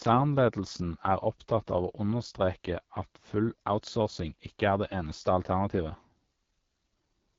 Konsernledelsen er opptatt av å understreke at full outsourcing ikke er det eneste alternativet.